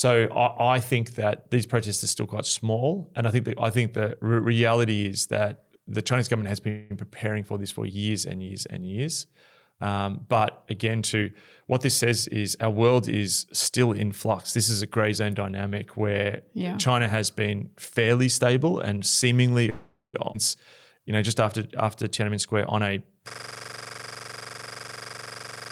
so I, I, think that these protests are still quite small, and I think that I think the re- reality is that the Chinese government has been preparing for this for years and years and years. Um, but again, to what this says is our world is still in flux. This is a grey zone dynamic where yeah. China has been fairly stable and seemingly uh, since you know, just after after Tiananmen Square on a